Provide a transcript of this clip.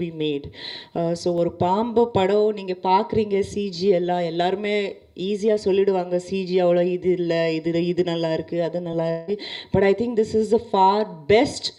B made so ஒரு பாம்பு படம் நீங்கள் பார்க்குறீங்க சிஜி எல்லாம் எல்லாருமே ஈஸியாக சொல்லிடுவாங்க சிஜி அவ்வளோ இது இல்லை இது இது நல்லா இருக்குது அது நல்லா இருக்குது but I think this is the far best